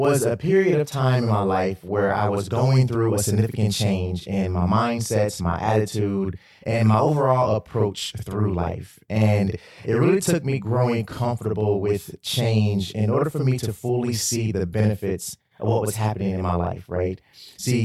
was a period of time in my life where I was going through a significant change in my mindsets, my attitude, and my overall approach through life. And it really took me growing comfortable with change in order for me to fully see the benefits what was happening in my life, right? See,